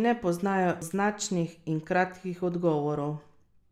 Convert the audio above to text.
ne poznajo enoznačnih in kratkih odgovorov.